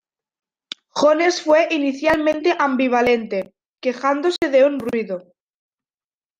Jones fue inicialmente ambivalente, quejándose de un "ruido".